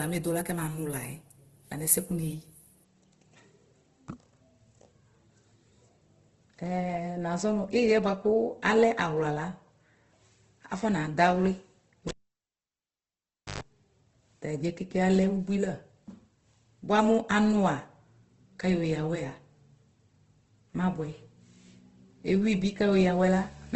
medola kɛma nʋ layɛ lanʋ ɛsɛ kʋ neyi mɛ nazɔ nʋ ɩɣɛ bʋakʋ alɛ awla la afɔnadawlɩ mʋ tayedɩɛ keke alɛ bɩ la bʋa mʋ anʋa kaŋɔ ya awɛa mabʋɛ ewʋi bɩ kaŋɔya awɛla